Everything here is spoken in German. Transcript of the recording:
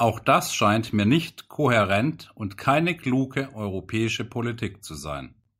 Auch das scheint mir nicht kohärent und keine kluge europäische Politik zu sein.